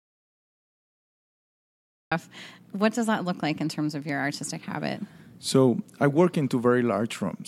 stuff what does that look like in terms of your artistic habit so i work into very large rooms